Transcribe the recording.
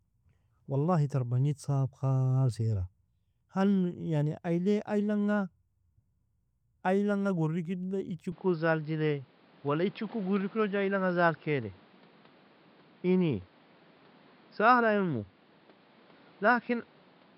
Wallahi tar bagnid saab khaals era, yani ayle aylenga, aylenga gurekidele ichi ku zaljile? Wala ichi ku gurekiroja aylenga zalkele? Innie sahala imu, lakin